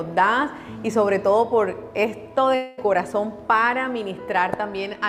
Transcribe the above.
nos das y sobre todo por esto de corazón para ministrar también a